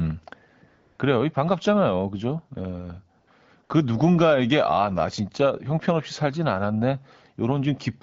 그래요. 반갑잖아요. 그죠? 예. 그 누군가에게 아, 나 진짜 형편없이 살진 않았네. 요런 좀 기쁨을